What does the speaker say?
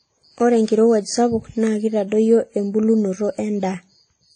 ore enkirowuaj sapuk naa keitadoyio embulunoto endaa